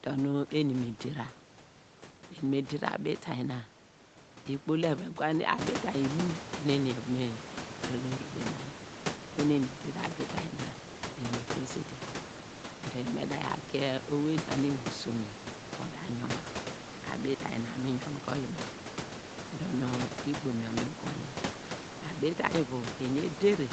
dor nu eni me der`ra, eni me der` abitainy na, ikpol evu egwa nu, abitainy ibun eni evon me rere orere na yor oho nu eni eder` te abitainy na eni eviresete dor eni me da yaw kie owei na nu inwin isom yor mo da yawnwa, abitainy na yor mi yon ke oyi ubo dor nu ikpom yor mi gurone, abitainy ivuu eni eder`